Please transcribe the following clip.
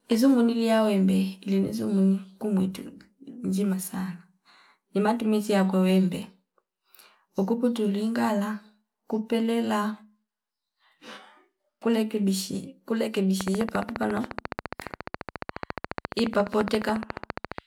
Izu munilia wembe ilinizu muni kumwitu njima sana imatumizi yakwe wembe ukuku tuli ngala kupelela kulekebishi kulekebishi ziye pampana ipa poteka